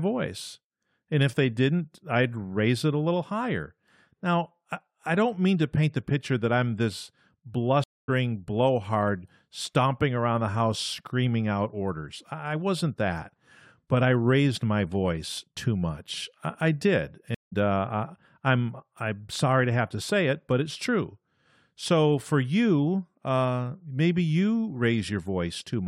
voice. And if they didn't, I'd raise it a little higher. Now, I don't mean to paint the picture that I'm this blustering blowhard stomping around the house screaming out orders. I wasn't that but I raised my voice too much. I, I did, and uh, I, am I'm, I'm sorry to have to say it, but it's true. So for you, uh, maybe you raise your voice too